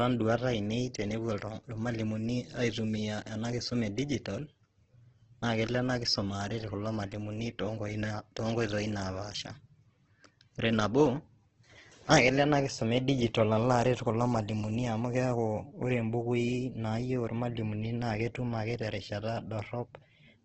induat aiinei tenepuo ilmalimuni aitumia ena kisuma edigitol. Naa kelo ena kisuma aret kulo malimu toonkoitoi naapaasha. Wore nabo, naa kelo ena kisuma edigitol alo aret kulo malimu amu keaku wore imbukui naayieu ilmalimuni naa ketum ake terishata dorop,